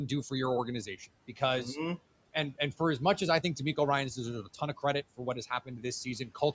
do for your organization because mm-hmm. and and for as much as I think DeMeco Ryan deserves a ton of credit for what has happened this season